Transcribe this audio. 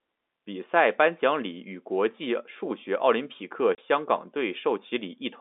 比赛颁奖礼与国际数学奥林匹克香港队授旗礼一